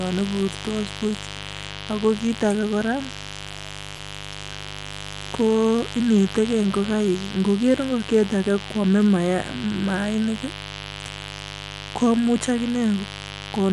koburtos. kit age konetegei ngokaik. ngoker ngokyet age kwamei mayaik